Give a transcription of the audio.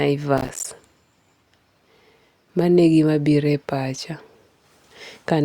Naivas. Mano e gima biro e pacha